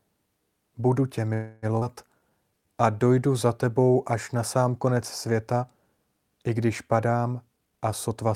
Budu tě milovat a dojdu za tebou až na sám konec světa, i když padám a sotva